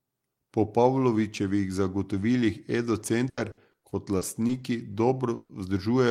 Po Pavlovičevih zagotovilih Edo center kot lastniki dobro vzdržujejo